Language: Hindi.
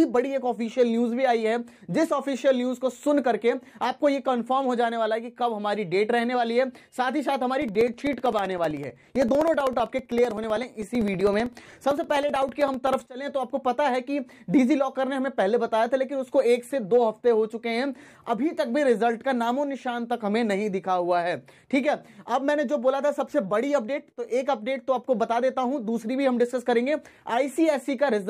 ही बड़ी एक ऑफिशियल न्यूज़ भी आई है जिस ऑफिशियल न्यूज़ को सुन करके आपको ये कन्फर्म हो जाने वाला है कि कब हमारी डेट रहने वाली है साथ ही साथ हमारी डेट शीट कब आने वाली है ये दोनों डाउट आपके क्लियर होने वाले हैं इसी वीडियो में सबसे पहले डाउट की हम तरफ चलें तो आपको पता है कि डीजी लॉकर ने हमें पहले बताया था लेकिन उसको एक से दो हफ्ते हो चुके हैं अभी तक भी रिजल्ट का नामो निशान तक हमें नहीं दिखा हुआ है ठीक है अब मैंने जो बोला था सबसे बड़ी अपडेट तो एक अपडेट तो आपको बता देता हूं दूसरी भी हम डिस्कस करेंगे आईसीएससी का